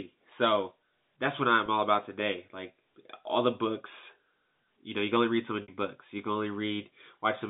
So that's what I'm all about today. Like all the books, you know, you can only read so many books. You can only read, watch so